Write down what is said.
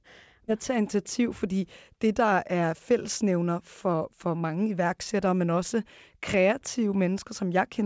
at tage initiativ, fordi det, der er fællesnævner for, for mange iværksættere, men også kreative mennesker, som jeg kender